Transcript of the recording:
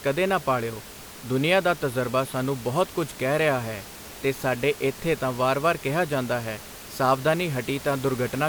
ਕਦੇ ਨਾ ਪਾਲਿਓ, ਦੁਨੀਆਂ ਦਾ ਤਜ਼ਰਬਾ ਸਾਨੂੰ ਬਹੁਤ ਕੁਝ ਕਹਿ ਰਿਹਾ ਹੈ ਤੇ ਸਾਡੇ ਇੱਥੇ ਤਾਂ ਵਾਰ ਵਾਰ ਕਿਹਾ ਜਾਂਦਾ ਹੈ, ਸਾਵਧਾਨੀ ਹਟੀ ਤਾਂ ਦੁਰਘਟਨਾ